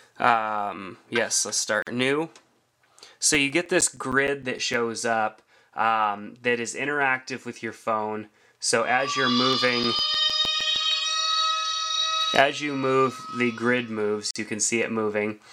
Um, yes, let's start new. So, you get this grid that shows up um, that is interactive with your phone. So, as you're moving, as you move, the grid moves. You can see it moving.